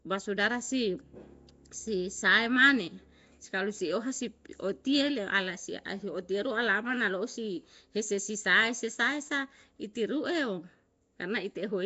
basudara si, si sae mane kalu si oha si otiye mane. Kalu si oha si otiye le alaisi hai otiyeru alama si na lo'o si hese si sae se sae sa itirue yo, karna iti ehu